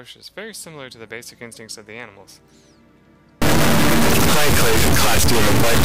ferocious, very similar to the basic instincts of the animals. High class demon. Like